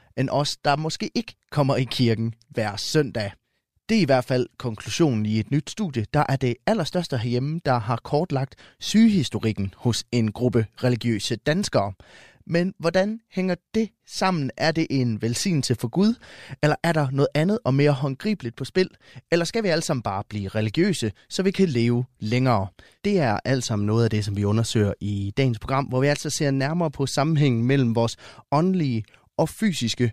end os, der måske ikke kommer i kirken hver søndag. Det er i hvert fald konklusionen i et nyt studie, der er det allerstørste herhjemme, der har kortlagt sygehistorikken hos en gruppe religiøse danskere. Men hvordan hænger det sammen? Er det en velsignelse for Gud? Eller er der noget andet og mere håndgribeligt på spil? Eller skal vi alle sammen bare blive religiøse, så vi kan leve længere? Det er alt sammen noget af det, som vi undersøger i dagens program, hvor vi altså ser nærmere på sammenhængen mellem vores åndelige og fysiske